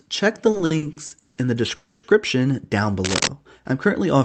check the links in the description down below. I'm currently